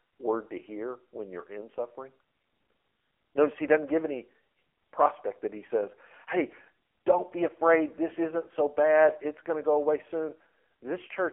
word to hear when you're in suffering. Notice he doesn't give any prospect that he says, Hey, don't be afraid. This isn't so bad. It's going to go away soon. This church